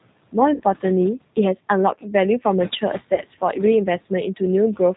more importantly IT has unlocked value from mature assets for reinvestment into new growth